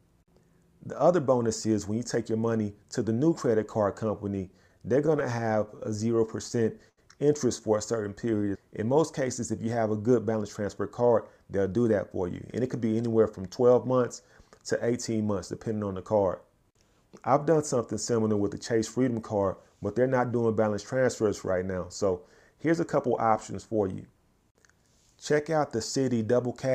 The other bonus is when you take your money to the new credit card company, they're going to have a 0% interest for a certain period. In most cases, if you have a good balance transfer card, they'll do that for you. And it could be anywhere from 12 months to 18 months, depending on the card. I've done something similar with the Chase Freedom card, but they're not doing balance transfers right now. So here's a couple options for you. Check out the Citi Double Cash